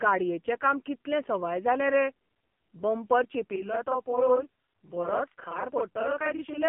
गाडयेचें काम कितलें सवाय जालें रे! बंपर चेंपिल्लो तो पळोवन बरोच खार पडटलो काय दिशिल्लें